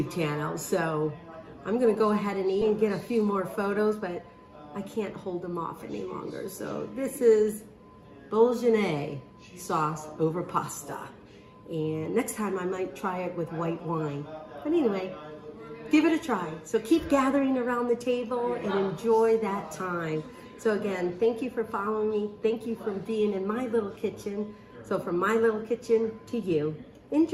channel. So I'm gonna go ahead and eat. and get a few more photos, but I can't hold them off any longer. So this is Bolognese sauce over pasta. And next time I might try it with white wine. But anyway, give it a try. So keep gathering around the table and enjoy that time. So again, thank you for following me. Thank you for being in my little kitchen. So from my little kitchen to you,